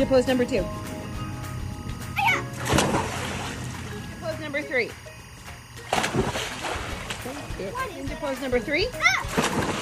pose number two. Oh, Ninja pose number three. Into pose number three.